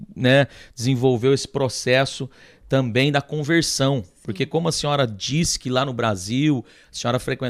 né, desenvolveu esse processo também da conversão. Porque como a senhora disse que lá no Brasil a senhora frequentava